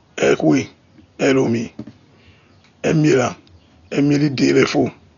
Ekuwe, eromi, eruiera, emiera idere efo,